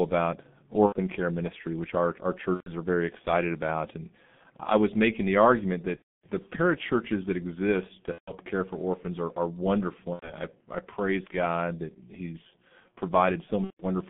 about orphan care ministry, which our, our churches are very excited about. And I was making the argument that the parachurches that exist to help care for orphans are, are wonderful. I, I, I praise God that He's provided so many wonderful